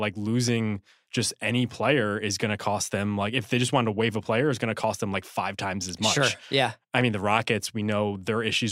like losing – just any player is going to cost them like if they just wanted to waive a player is going to cost them like five times as much. Sure. Yeah. I mean the Rockets, we know their issues